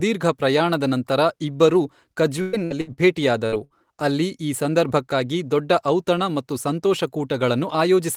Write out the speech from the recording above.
ಸುದೀರ್ಘ ಪ್ರಯಾಣದ ನಂತರ ಇಬ್ಬರೂ ಕಜ್ವೀನ್ನಲ್ಲಿ ಭೇಟಿಯಾದರು, ಅಲ್ಲಿ ಈ ಸಂದರ್ಭಕ್ಕಾಗಿ ದೊಡ್ಡ ಔತಣ ಮತ್ತು ಸಂತೋಷಕೂಟಗಳನ್ನು